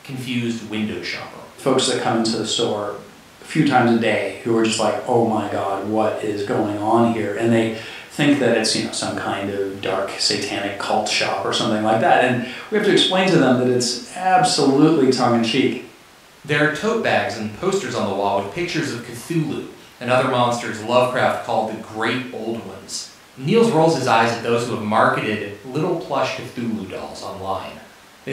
confused window shopper. Folks that come into the store a few times a day who are just like, oh my God, what is going on here? And they think that it's, you know, some kind of dark satanic cult shop or something like that. And we have to explain to them that it's absolutely tongue in cheek. There are tote bags and posters on the wall with pictures of Cthulhu and other monsters Lovecraft called the Great Old Ones. Niels rolls his eyes at those who have marketed little plush Cthulhu dolls online. They